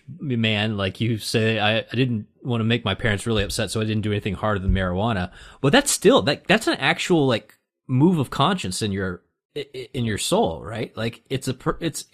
man like you say I, I didn't want to make my parents really upset so i didn't do anything harder than marijuana but that's still that that's an actual like move of conscience in your in your soul right like it's a it's